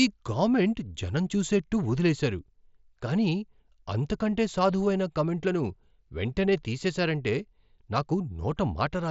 ఈ కామెంట్ జనం చూసేట్టు వదిలేసారు, కానీ అంతకంటే సాధువైన కామెంట్లను వెంటనే తీసేసారంటే నాకు నోట మాట